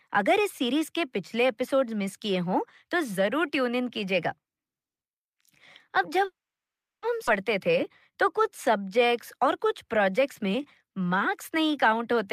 अगर इस सीरीज के पिछले एपिसोड्स मिस किए हों तो जरूर ट्यून इन कीजिएगा अब जब हम पढ़ते थे तो कुछ सब्जेक्ट्स और कुछ प्रोजेक्ट्स में मार्क्स नहीं काउंट होते